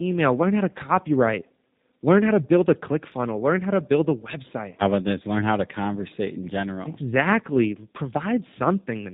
email. Learn how to copywrite. Learn how to build a click funnel. Learn how to build a website. How about this? Learn how to conversate in general. Exactly. Provide something to